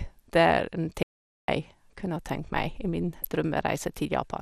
Det er en ting jeg kunne ha tenkt meg i min drømmereise til Japan.